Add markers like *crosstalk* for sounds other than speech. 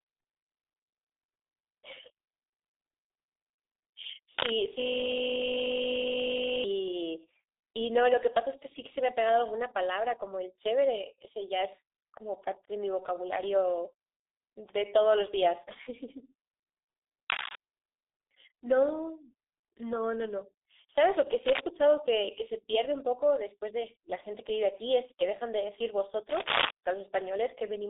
Sí, sí, Y, y no, lo que pasa es que sí que se me ha pegado alguna palabra, como el chévere, ese ya es como parte de mi vocabulario de todos los días. *laughs* No, no, no, no. ¿Sabes lo que sí he escuchado que, que se pierde un poco después de la gente que vive aquí es que dejan de decir vosotros, o sea, los españoles que venimos